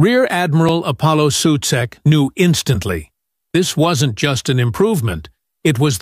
Rear Admiral Apollo Soucek knew instantly. This wasn't just an improvement, it was